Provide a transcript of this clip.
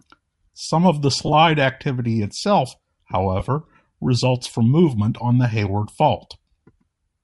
Some of the slide activity itself, however, results from movement on the Hayward Fault.